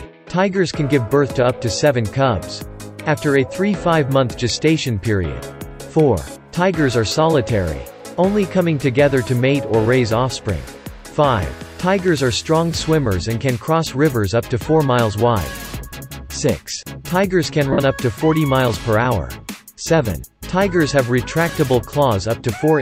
Tigers can give birth to up to 7 cubs. After a 3-5-month gestation period. 4. Tigers are solitary, only coming together to mate or raise offspring. 5. Tigers are strong swimmers and can cross rivers up to 4 miles wide. 6. Tigers can run up to 40 miles per hour. 7. Tigers have retractable claws up to 4